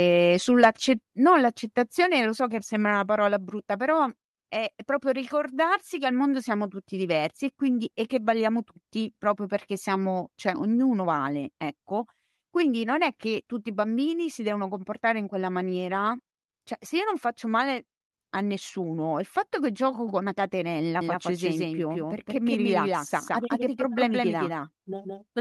sull'accettazione, non lo so che sembra una parola brutta, però è proprio ricordarsi che al mondo siamo tutti diversi e quindi e che balliamo tutti proprio perché siamo, cioè ognuno vale, ecco. Quindi non è che tutti i bambini si devono comportare in quella maniera, cioè se io non faccio male a nessuno, il fatto che gioco con una catenella, faccio esempio, perché mi rilassa, a te che problemi ti dà? No, perché deve